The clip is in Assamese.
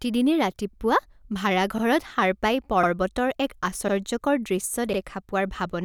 প্ৰতিদিনে ৰাতিপুৱা ভাৰা ঘৰত সাৰ পাই পৰ্বতৰ এক আশ্চৰ্যকৰ দৃশ্য দেখা পোৱাৰ